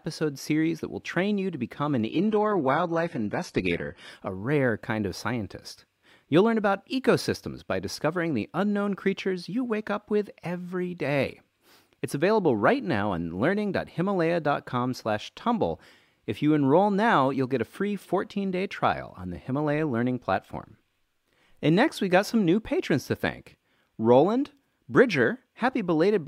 episode series that will train you to become an indoor wildlife investigator, a rare kind of scientist. You'll learn about ecosystems by discovering the unknown creatures you wake up with every day. It's available right now on learning.himalaya.com/tumble. If you enroll now, you'll get a free 14-day trial on the Himalaya Learning platform. And next, we got some new patrons to thank. Roland, Bridger, happy belated